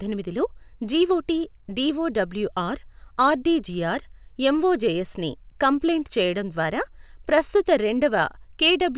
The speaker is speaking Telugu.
పద్దెనిమిది లో జీఒటి డిఒడబ్ల్యూఆర్, ఆర్డి జీఆర్, ఎంఒజేఎస్ని కంప్లైంట్ చేయడం ద్వారా ప్రస్తుత రెండవ